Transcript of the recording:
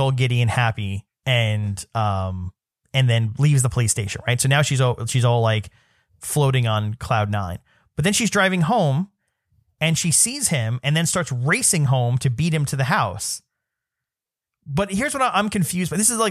all giddy and happy, and um, and then leaves the police station. Right. So now she's all she's all like floating on cloud nine. But then she's driving home, and she sees him, and then starts racing home to beat him to the house. But here's what I'm confused by. This is like